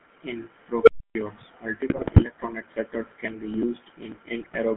In prokaryotes, multiple electron acceptors can be used in anaerobic